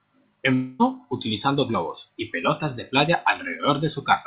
Empezó utilizando globos y pelotas de playa alrededor de su casa.